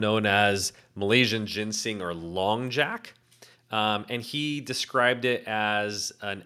known as Malaysian ginseng or long jack. Um, and he described it as an